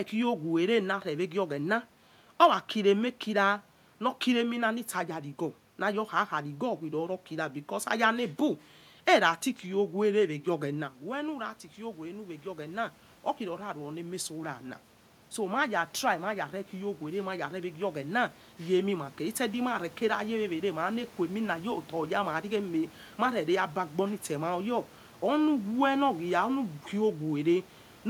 khiowere nare werogheng orakireme kira kira eminanitsi ajarigho cherighio rorokina kamayaeby ematikiouwene werogheng we ratiqui owere wevogtrena okiroraruoñemeso rana so maya try ma yane kiture makare wero ghe nayem mabere mist jedimanare kerayawere nekue ming joto yama ravirveme marweigbabonits emayo onuwezaya ona khiowere